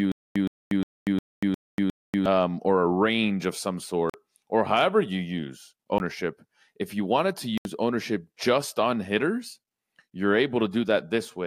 um, or a range of some sort, or however you use ownership, if you wanted to use ownership just on hitters, you're able to do that this